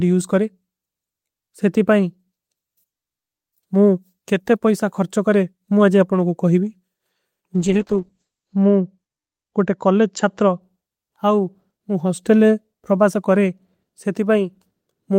ଯୂଜ କରେ ସେତି। ପାଇଂ ମୁ କେଟ୍ଟେ ପାଇସା ଖର୍ଚ କରେ ମୁ ଆଜ ଆପନେ କୋ କୋହୀବୀ ଜେହେ। ତୁ ମୁ କୁଟ୍ଟେ କୌଲେଡ ଚାପ୍ତର ଔର ମୁ ହୋସ୍ଟେଲ ପ୍ରଭାସ କରେ ସେତି ପାଇଂ। ମୁ